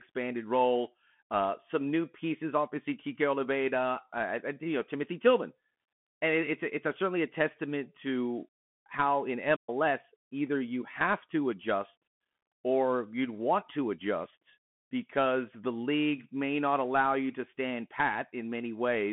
expanded role, uh, some new pieces, obviously, Kike Olivera, uh, uh you know, Timothy Tillman. And it, it's, a, it's a, certainly a testament to how in MLS, either you have to adjust or you'd want to adjust because the league may not allow you to stand pat in many ways